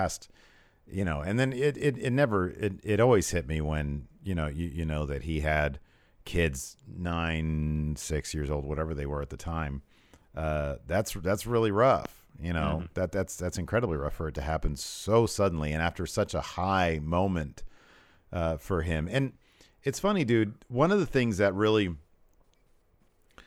passed, you know, and then it, it, it never, it, it always hit me when, you know, you, you know that he had kids, nine, six years old, whatever they were at the time. Uh, that's that's really rough. You know mm-hmm. that that's that's incredibly rough for it to happen so suddenly and after such a high moment uh, for him. And it's funny, dude. One of the things that really